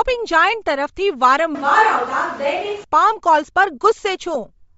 Shopping giant તરફથી વારંવાર આવતા દૈનિક સ્પામ કોલ્સ પર ગુસ્સે છું.